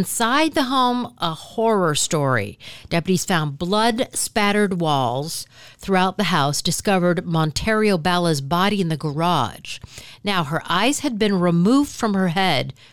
inside the home, a horror story. Deputies found blood spattered walls throughout the house, discovered Monteiro Bala's body in the garage. Now, her eyes had been removed from her head